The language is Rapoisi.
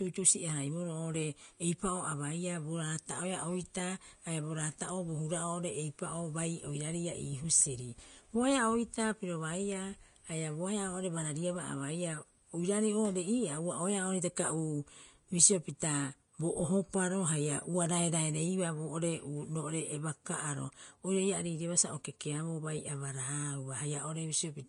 tuutuusi'e- haraiboroo oo'ore eipa'oo a baia haia bo raata'oo bo hura'oo eipa'oobai oirarei ii'aaa ii husiri. Boahe'a oitaa piro baia haia boahe'a oo'ore barariabaa a baia oiraarei oo'ore ii'aa ua'oeea hitaka uu bisio pita bo ohoparo haia ua raeraereibaa boo'ore roo'ore eba ka'aro. Oira ii'aa a riiriiabaa sa o kekeaboo bai abraauba haia oo'ore bisio